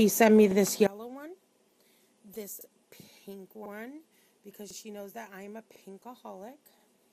sent me this yellow one, this pink one, because she knows that I'm a pinkaholic.